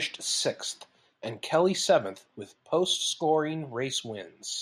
sixth and Kelly seventh with post scoring race wins.